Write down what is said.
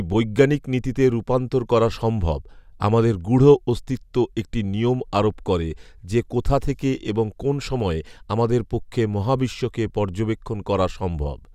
বৈজ্ঞানিক নীতিতে রূপান্তর করা সম্ভব, আমাদের গূঢ় অস্তিত্ব একটি নিয়ম আরোপ করে, যে কোথা থেকে এবং কোন সময়ে আমাদের পক্ষে মহাবিশ্বকে পর্যবেক্ষণ করা সম্ভব